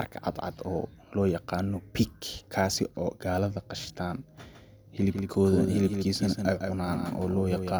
cadcad oo loo yaqaano pig ,kaasi oo gaalada qashtaan ,hilibkoodana, hilibkiisa na ay cunaan oo loo yaqaano